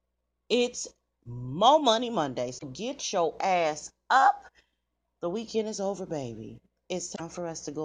It's Mo Money Monday. get your ass up. The weekend is over, baby. It's time for us to go